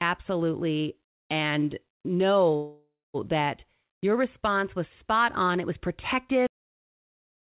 absolutely and know that your response was spot on. It was protective, And